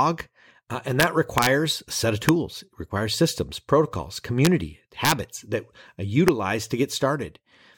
Uh, and that requires a set of tools, it requires systems, protocols, community, habits that I utilize to get started.